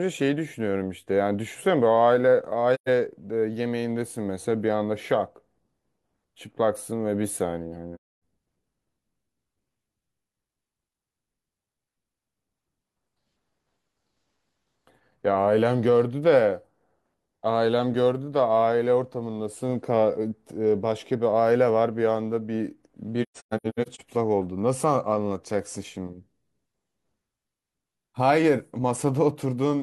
şeyi düşünüyorum işte. Yani düşünsene bir aile aile de yemeğindesin mesela bir anda şak çıplaksın ve bir saniye hani. Ya ailem gördü de Ailem gördü de aile ortamındasın. Ka- e, başka bir aile var. Bir anda bir bir saniyeliğine çıplak oldu. Nasıl anlatacaksın şimdi? Hayır, masada oturduğun